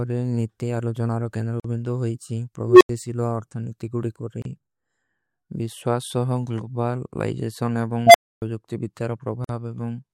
ଭାଵାରେ। ନିତ୍ତେ ଅଲୋଜନାର ଖେନଲ ବିଂଦୋ ହୋଈଚୀ ପ୍ରଭାତେ ସିଲୋ ଅର୍ଥାନିତି ଗୁଡୀ। କରେ ଵିଶ୍ଵାସ ସହାଁ ଗ୍ଲୋବାଲ ଲାଇଜେଶନ ଅବଂ ପ୍ରଜୌକ୍ଷିଵିତ୍ତେର ପ୍ରଭାବ ଅ।